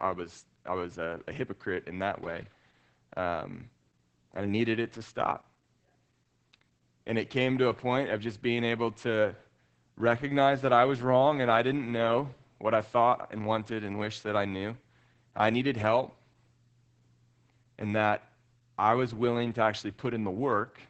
I was I was a, a hypocrite in that way. Um, and I needed it to stop. And it came to a point of just being able to recognize that I was wrong and I didn't know what I thought and wanted and wished that I knew. I needed help and that I was willing to actually put in the work